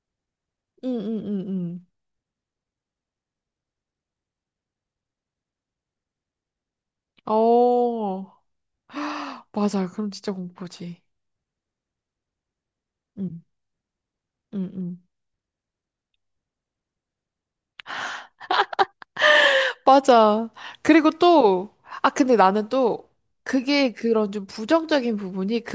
음, 음, 음, 음. 어, 맞아. 그럼 진짜 공포지. 음, 음, 음. 맞아. 그리고 또, 아, 근데 나는 또, 그게 그런 좀 부정적인 부분이